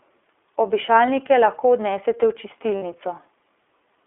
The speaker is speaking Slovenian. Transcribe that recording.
Obešalnike lahko odnesete v čistilnico.